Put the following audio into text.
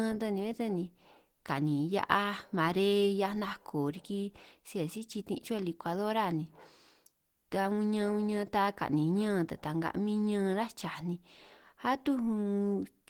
ta ni bé ta ni ka'nin hia'aj mare hia'aj nako riki, sij asij chitin' chuhua likuadora ni teaj uñan uñan ta ka'nin ñan taj ta'nga min ñan ráj chaj ni, atuj